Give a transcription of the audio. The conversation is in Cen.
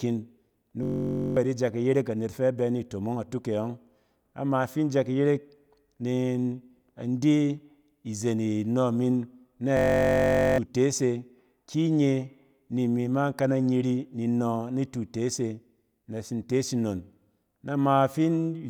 in ni ba di jɛk iyeek anet fɛ a bɛ ni tomong atuk e ↄng. Ama fi in jɛk iyerek, ni in di izen inↄ min itees e ki in nye, ni mi ma kana nyiri ni nↄↄ nitu tees e na tsin tees nnon. Nama fin-izen